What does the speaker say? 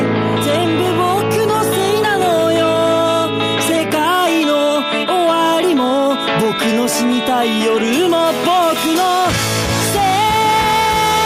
い全部僕のせいなのよ世界の終わりも僕の死にたい夜も僕のせい